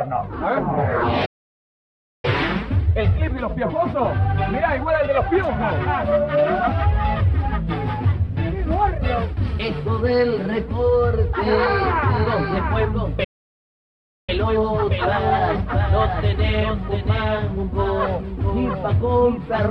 ¿El clip de los piojosos? Mirá, igual al de los piojos. Esto del recorte ah. los dejó en pelota tenemos mango, ni pa' comprar ropa